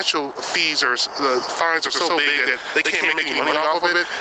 fees or the fines are so big that they can't make any money off of it, and